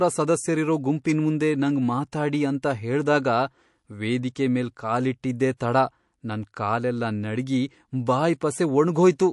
ಸದಸ್ಯರಿರೋ ಗುಂಪಿನ್ಮುಂದೆ ನಂಗ್ ಮಾತಾಡಿ ಅಂತ ಹೇಳ್ದಾಗ ವೇದಿಕೆ ಮೇಲ್ ಕಾಲಿಟ್ಟಿದ್ದೇ ತಡ ನನ್ ಕಾಲೆಲ್ಲ ನಡ್ಗಿ, ಬಾಯ್ ಪಸೆ ಒಣ್ಗ್ಹೋಯ್ತು.